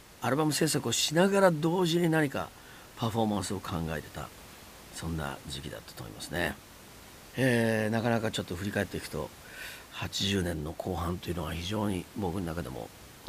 アルバム制作をしながら同時に何かパフォーマンスを考えてたそんな時期だったと思いますね。えー、なかなかちょっと振り返っていくと80年の後半というのは非常に僕の中でも、